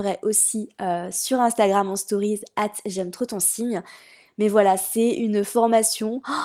aussi euh, sur Instagram en stories hâte, j'aime trop ton signe. Mais voilà, c'est une formation, oh,